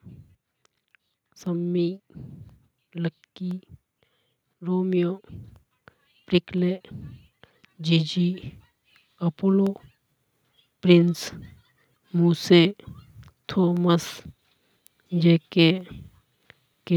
Sammi Lucky Romeo Pickle Gigi Apollo Prince Moose Thomas JK